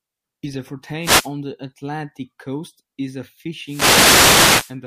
Yzerfontein on the Atlantic coast is a fishing village and